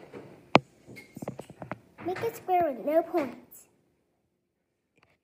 Make a square with no points.